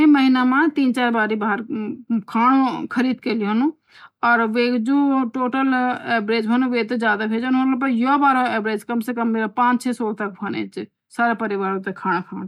महिना माँ तीन चार बार ही खानु खरीद के ल्योन्डु और वेकु जो टोटल बिल होन्दु होलु वो तोह ज्यादा होन्दु होलु पर यो बरी एवरेज कम से कम पांच छे सो सारा परिवार ते खानु होन्दु